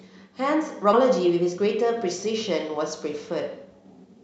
hence robotic technology with its greater precision was preferred